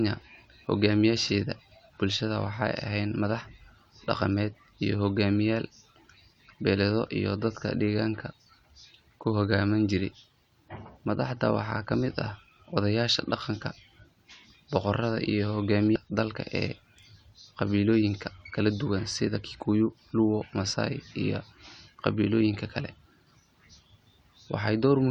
hoggaamiyeyaasha bulshada waxay ahaayeen madax dhaqameedyo iyo hogaamiyeyaal beeleedyo oo dadka deegaanka ku hogaamin jiray. Madaxdan waxaa ka mid ahaa odayaasha dhaqanka, boqorrada iyo hogaamiyeyaasha dagaalka ee qabiilooyinka kala duwan sida Kikuyu, Luo, Maasai iyo qabiilooyinka kale. Waxay door